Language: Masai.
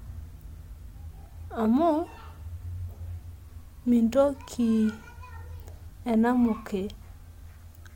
amu mintoki enamuke